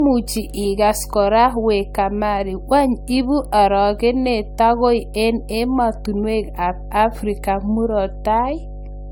memuchi igas kora we Kamari: weny ibu aragenet tangoi en ematunwek ap Africa murotai?